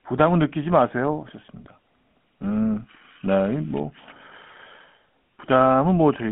부담은 느끼지 마세요. 하셨습니다. 음, 네, 뭐, 부담은 뭐